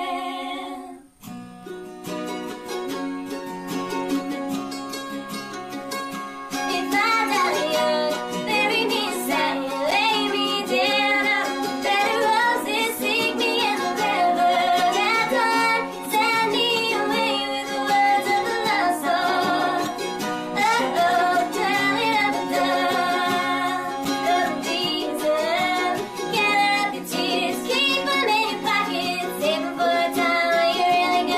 Never